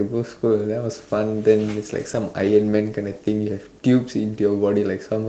to go school and then was fun then like some Iron man kinda thing you have tubes into you body like some